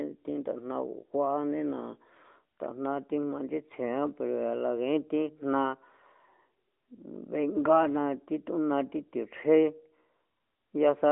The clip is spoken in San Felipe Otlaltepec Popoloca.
thi ndajna jua nena ndajna thema inchitsjiin pero yaala ngee thi jna bengana thi thuna thi thichrje yaasala